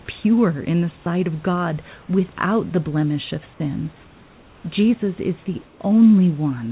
pure in the sight of God without the blemish of sin. Jesus is the only one